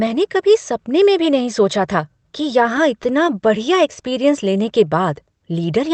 मैंने कभी सपने में भी नहीं सोचा था कि यहाँ इतना बढ़िया एक्सपीरियंस लेने के बाद, लीडर